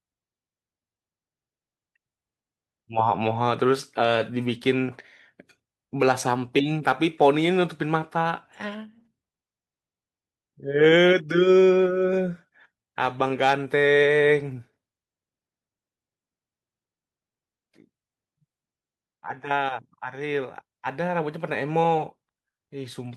Moha-moha terus eh, dibikin belah samping tapi poninya nutupin mata. Ah. Aduh, abang ganteng. Ada Ariel, ada rambutnya pernah emo. Ih, sumpah